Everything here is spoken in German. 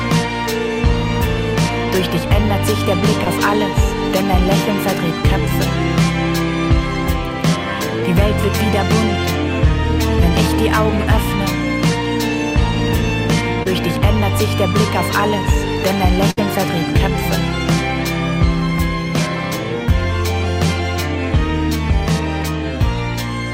Durch dich ändert sich der Blick auf alles, denn dein Lächeln verdreht Köpfe. Die Welt wird wieder bunt, wenn ich die Augen öffne. Durch dich ändert sich der Blick auf alles, denn dein Lächeln verdreht